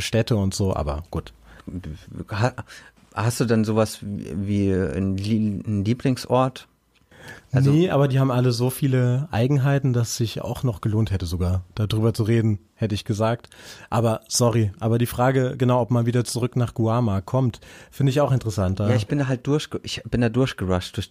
Städte und so, aber gut. Hast du dann sowas wie einen Lieblingsort? Also nee, aber die haben alle so viele Eigenheiten, dass sich auch noch gelohnt hätte sogar, darüber zu reden, hätte ich gesagt. Aber sorry, aber die Frage, genau, ob man wieder zurück nach Guama kommt, finde ich auch interessant. Ja, ich bin da halt durch, ich bin da durchgerusht durch